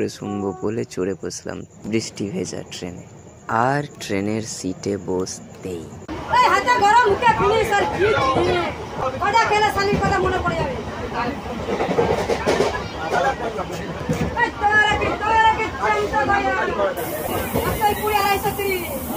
করে শুনবো বলে চড়ে বসলাম বৃষ্টি ভেজা ট্রেনে আর ট্রেনের সিটে বসতেই